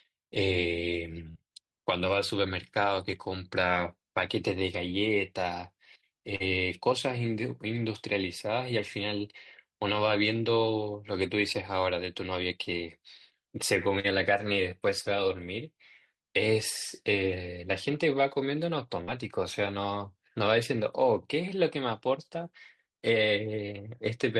eh, cuando va al supermercado que compra paquetes de galletas, eh, cosas indu- industrializadas y al final uno va viendo lo que tú dices ahora de tu novia que se comía la carne y después se va a dormir. Es, eh, la gente va comiendo en automático, o sea, no, no va diciendo, oh, ¿qué es lo que me aporta eh, este